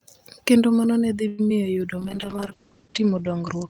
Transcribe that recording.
kendo mano ne dhi miyo yudo omenda mar timo dongruok